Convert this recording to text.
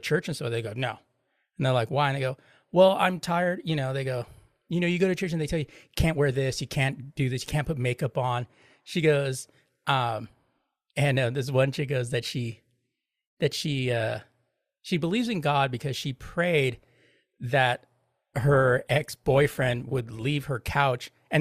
church and so they go no and they're like, why? And they go, well, I'm tired. You know, they go, you know, you go to church and they tell you, you can't wear this, you can't do this, you can't put makeup on. She goes, um, and uh, this one chick goes that she, that she, uh, she believes in God because she prayed that her ex boyfriend would leave her couch, and